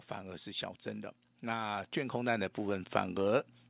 反而是小增的。那券空单的部分反而